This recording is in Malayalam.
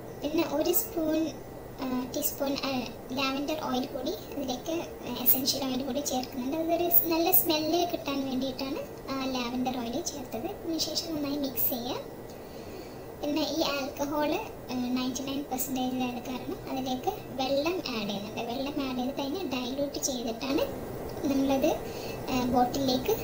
പിന്നെ ഒരു സ്പൂൺ ടീസ്പൂൺ ലാവൻഡർ ഓയിൽ കൂടി അതിലേക്ക് എസൻഷ്യൽ ഓയിൽ കൂടി ചേർക്കുന്നുണ്ട് അതൊരു നല്ല സ്മെല്ല് കിട്ടാൻ വേണ്ടിയിട്ടാണ് ലാവൻഡർ ഓയിൽ ചേർത്തത് അതിനുശേഷം നന്നായി മിക്സ് ചെയ്യുക പിന്നെ ഈ ആൽക്കഹോൾ നയൻറ്റി നയൻ പെർസെൻറ്റേജിൽ കാരണം അതിലേക്ക് വെള്ളം ആഡ് ചെയ്യുന്നുണ്ട് വെള്ളം ആഡ് ചെയ്ത് കഴിഞ്ഞ് ഡൈലൂട്ട് ചെയ്തിട്ടാണ് നമ്മളത് ബോട്ടിലേക്ക്